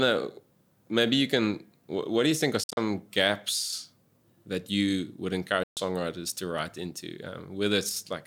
know, maybe you can. What do you think are some gaps that you would encourage songwriters to write into, um, whether it's like